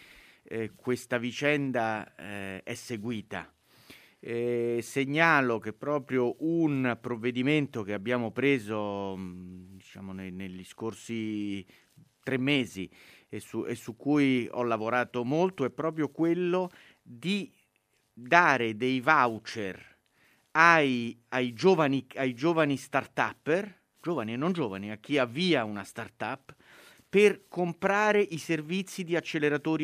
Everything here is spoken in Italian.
eh, questa vicenda eh, è seguita. Eh, segnalo che proprio un provvedimento che abbiamo preso mm, diciamo, nei, negli scorsi tre mesi e su, e su cui ho lavorato molto è proprio quello di dare dei voucher ai, ai giovani, ai giovani start-upper, giovani e non giovani, a chi avvia una start-up, per comprare i servizi di acceleratori